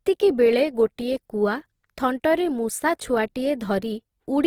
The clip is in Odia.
ସେତିକିବେଳେ ଗୋଟିଏ କୁଆ, ଥଣ୍ଟରେ ମୂଷାଛୁଆଟିଏ ଧରି,